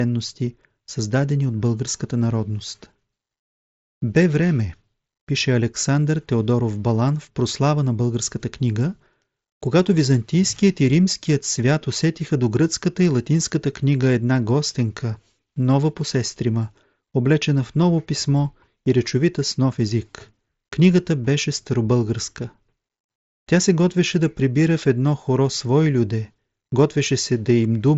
ценности, създадени от българската народност. Бе време, пише Александър Теодоров Балан в прослава на българската книга – когато византийският и римският свят усетиха до гръцката и латинската книга една гостенка, нова посестрима, облечена в ново писмо и речовита с нов език. Книгата беше старобългарска. Тя се готвеше да прибира в едно хоро свои люде, готвеше се да им дума